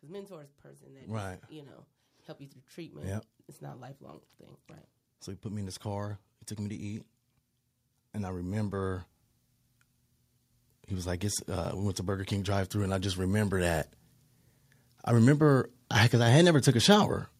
because mentor is person that right. you know help you through treatment. Yep. it's not a lifelong thing. Right. So he put me in his car. He took me to eat, and I remember he was like, "It's." Uh, we went to Burger King drive-through, and I just remember that. I remember because I, had never took a shower.